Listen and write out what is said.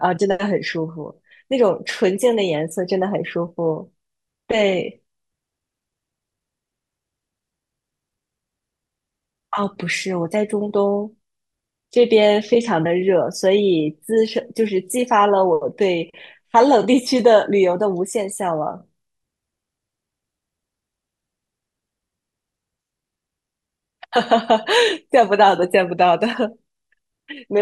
啊，真的很舒服，那种纯净的颜色真的很舒服。对，哦，不是，我在中东这边非常的热，所以滋生就是激发了我对寒冷地区的旅游的无限向往。见不到的，见不到的，能